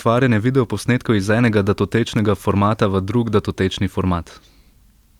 pretvarjanje videoposnetkov iz enega datotečnega formata v drug datotečni format.